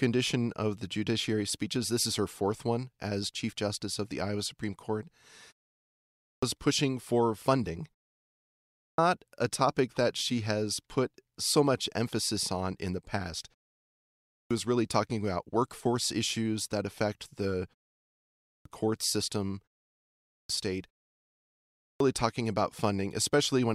condition of the judiciary speeches, this is her fourth one as Chief Justice of the Iowa Supreme Court. was pushing for funding. not a topic that she has put so much emphasis on in the past. was really talking about workforce issues that affect the court system state. really talking about funding, especially when